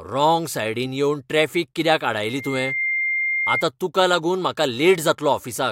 Wrong सायडीन येवन traffic कित्याक आडायली तुवें? आतां तुका लागून म्हाका लेट जातलो ऑफिसाक.